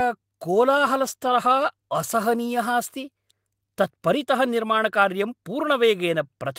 कोलाहलस्तरः असहनीयः अस्ति, तत् परितः निर्माणकार्यं पूर्णवेगेन